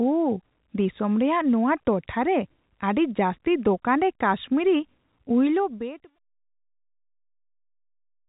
ᱳᱦ ! ᱫᱤᱥᱚᱢ ᱨᱮᱭᱟᱜ ᱱᱚᱣᱟ ᱴᱚᱴᱷᱟ ᱨᱮ ᱟᱹᱰᱤ ᱡᱟᱹᱥᱛᱤ ᱫᱳᱠᱟᱱ ᱨᱮ ᱠᱟᱥᱢᱤᱨᱤ ᱩᱤᱞᱳ ᱵᱮᱴ ᱵᱟᱝ ᱟᱹᱠᱷᱨᱤᱧᱚᱜᱼᱟ ᱾ ᱤᱧ ᱫᱚᱧ ᱦᱟᱦᱟᱲᱟᱜ